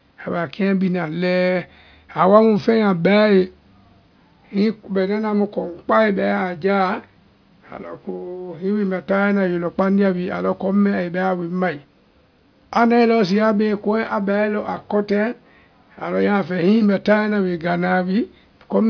a bɛ a keɛ bina lɛɛ, a wa mu fɛŋɛ a bae, hiŋi a bɛ nana amu kɔŋ kpae a bae a jáa, kɛ a fɔ a lɔ kpoo hiŋi wi ŋ bɛ tayɛ wi lɔkpandea wi alɔ kɔŋ mɛɛ ai bɛa wi ŋ ma ee, a nae lɔ zii a bée kɔŋɛ a bae lɔ a kɔtɛɛ, alɔ yaa fɛɛ hiŋi wi ŋ bɛ tayɛ na gánáa wi kɔŋ